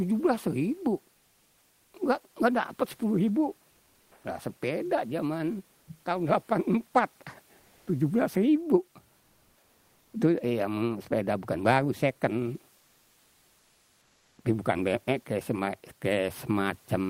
tujuh belas ribu nggak dapet sepuluh ribu, lah sepeda jaman taun lapan empat tujuh belas ribu, tu e ya sepeda bukan baru second, tapi bukan be ek kayak semacem